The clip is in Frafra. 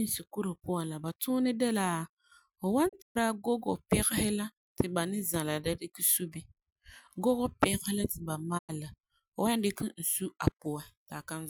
ginsi kurisi puan de la fu wan tara gogo pigesi la ti ba ni zala la dikɛ su bini. Gogo pigesi la ti ba maalɛ la fu wa nyaŋɛ dikɛ e au a puan ti la kan